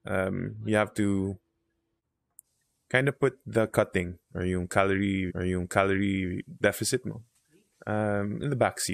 um, you have to kind of put the cutting or your calorie deficit mo um, in the back seat